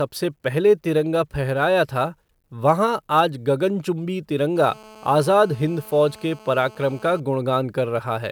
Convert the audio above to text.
सबसे पहले तिरंगा फहराया था, वहाँ आज गगन चुम्बी तिरंगा आज़ाद हिन्द फ़ौज के पराक्रम का गुणगान कर रहा